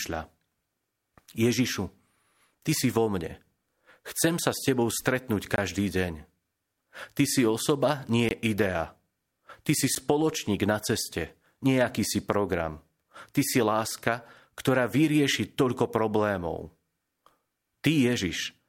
Ježišu, Ty si vo mne. Chcem sa s Tebou stretnúť každý deň. Ty si osoba, nie idea. Ty si spoločník na ceste, nejaký si program. Ty si láska, ktorá vyrieši toľko problémov. Ty, Ježiš,